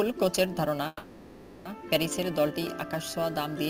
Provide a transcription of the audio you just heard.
কোচের ধারণা প্যারিসের দলটি আকাশ ছোঁয়া দাম দিয়ে